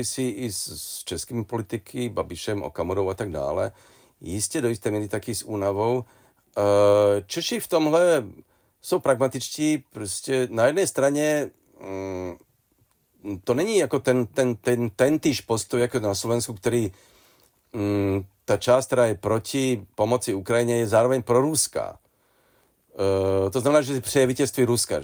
souvisí i s, s českými politiky, Babišem, Okamorou a tak dále. Jistě do jisté míry taky s únavou. E, Češi v tomhle jsou pragmatičtí, prostě na jedné straně mm, to není jako ten, ten, ten, ten týž postoj jako na Slovensku, který mm, ta část, která je proti pomoci Ukrajině, je zároveň proruská. Eh, to znamená, že si přeje vítězství Ruska.